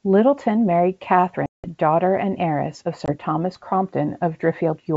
Lyttelton married Catherine, daughter and heiress of Sir Thomas Crompton, of Driffield,